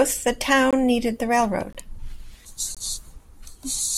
the town needed the railroad.